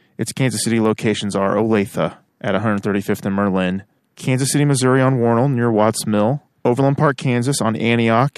Its Kansas City locations are Olathe at 135th and Mur-Len, Kansas City, Missouri on Wornall near Watts Mill, Overland Park, Kansas on Antioch